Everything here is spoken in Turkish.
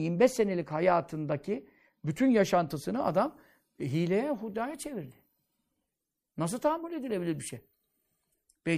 25 senelik hayatındaki bütün yaşantısını adam hileye, hudaya çevirdi. Nasıl tahammül edilebilir bir şey?